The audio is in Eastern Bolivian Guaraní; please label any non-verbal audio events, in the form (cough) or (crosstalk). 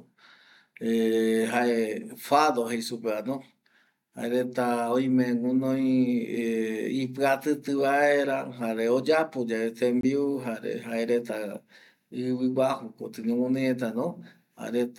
(hesitation) jae fado jei supevano jaereta oime guɨnoi (hesitation) ipɨatɨtɨ vaera jare oyapo yae jare oyapo yave tembiu jare jaereta ɨvɨguajukotɨ ñoguɨnoi retano jaereta